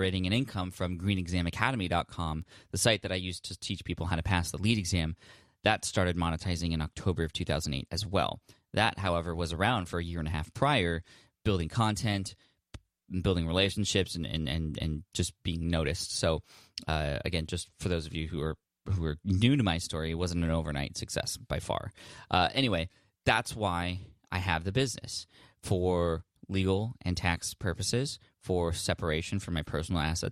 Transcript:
generating an income from greenexamacademy.com, the site that I used to teach people how to pass the LEED exam. That started monetizing in October of 2008 as well. That, however, was around for a year and a half prior, building content, building relationships, and and and, and just being noticed. So, uh, again, just for those of you who are who are new to my story, it wasn't an overnight success by far. Uh, anyway, that's why I have the business for legal and tax purposes, for separation from my personal assets